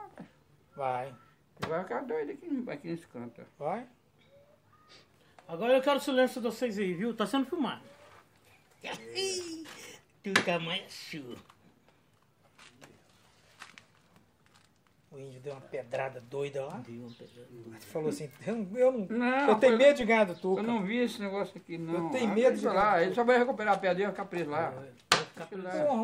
Vai. Vai ficar doido aqui, aqui nesse canto. Vai? Agora eu quero o silêncio de vocês aí, viu? Tá sendo filmado. tu tá mais O índio deu uma pedrada doida lá. Deu uma pedrada doida. falou assim, eu não, eu, não, não, eu tenho medo de ganhar do tuca. Eu não vi esse negócio aqui, não. Eu tenho ah, medo de ganhar lá. Ele só vai recuperar a pedra e vai ficar preso lá. Vai ficar preso lá. Porra,